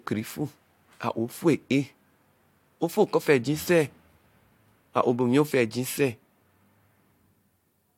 kan fu, a-o ofu e-eh?ofu ɛka ofeji sɛ?a-o bɛ onwi ofeji sɛ?